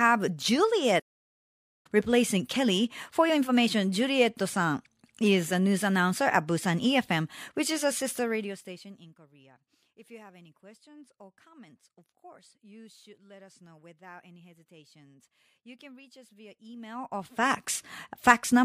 have Juliet replacing Kelly. For your information, Juliet さん。is a news announcer at Busan EFM, which is a sister radio station in Korea. If you have any questions or comments, of course, you should let us know without any hesitations. You can reach us via email or fax. Fax